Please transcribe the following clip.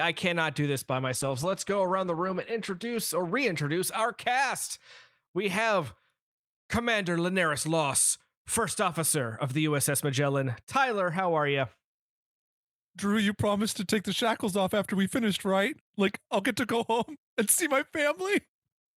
I cannot do this by myself. So let's go around the room and introduce or reintroduce our cast. We have Commander Linares Loss, First Officer of the USS Magellan. Tyler, how are you? Drew, you promised to take the shackles off after we finished, right? Like, I'll get to go home and see my family.